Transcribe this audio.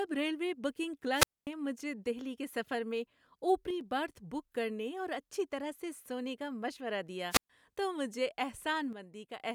جب railway booking clerk مجھے دہلی کے سفر میں اوپری برتھ بک کرنے اور اچھی طرح سے سونے کا مشورہ دیا تو مجھے احسان مندی کا